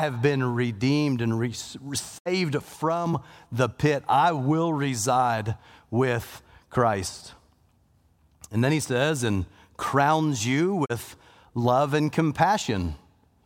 have been redeemed and re- saved from the pit. I will reside with Christ. And then he says, and crowns you with love and compassion.